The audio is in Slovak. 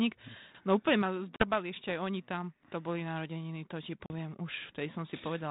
No úplne ma zdrbali ešte aj oni tam. To boli narodeniny, to ti poviem už, vtedy som si povedala.